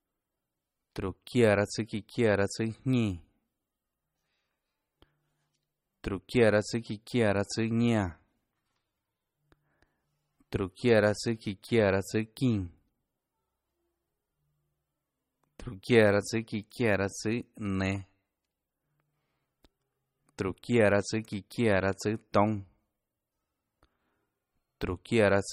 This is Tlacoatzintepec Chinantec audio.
tróhå çiáã tsùâ çíã çiáã raâ tsùâ jñínã, tróhå çiáã tsùâ çíã çiáã raâ tsùâ ñánã, tróhå çiáã tsùâ çíã çiáã raâ tsùâ çínã, tróhå çiáã tsùâ çíã çiáã raâ tsùâ nenå, tróhå çiáã tsùâ çíã çiáã raâ tsùâ toúnâ, tróhå çiáã